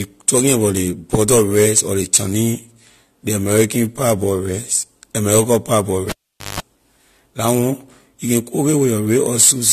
talking about ley butter rice or ley chinese ley american parboil rice america parboil la one you can cook it with your ray oil soup